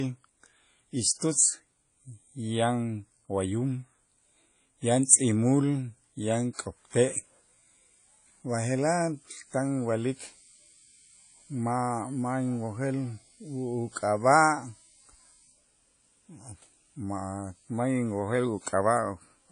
Ix Tutz yan wayum, yan tz'imul, yan k'opte', b'aje'laj tan inwa'lik ma' inwojel u- uk'ab'a', ma ma' inwojel uk'ab'a'